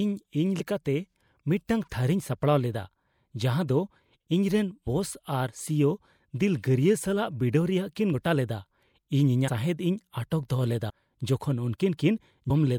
ᱤᱧ ᱤᱧᱞᱮᱠᱟᱛᱮ ᱢᱤᱫᱴᱟᱝ ᱛᱷᱟᱹᱨᱤᱧ ᱥᱟᱯᱲᱟᱣ ᱞᱮᱫᱟ ᱡᱟᱦᱟᱸ ᱫᱚ ᱤᱧᱨᱮᱱ ᱵᱚᱥ ᱟᱨ ᱥᱤᱭᱳ ᱫᱤᱞᱜᱟᱹᱨᱤᱭᱟᱹ ᱥᱟᱞᱟᱜ ᱵᱤᱰᱟᱹᱣ ᱨᱮᱭᱟᱜ ᱠᱤᱱ ᱜᱚᱴᱟ ᱞᱮᱫᱟ ᱾ ᱤᱧ ᱤᱧᱟᱹᱜ ᱥᱟᱦᱮᱫ ᱤᱧ ᱟᱴᱚᱠ ᱫᱚᱦᱚ ᱞᱮᱫᱟ ᱡᱚᱠᱷᱚᱱ ᱩᱱᱠᱤᱱ ᱠᱤᱱ ᱡᱚᱢ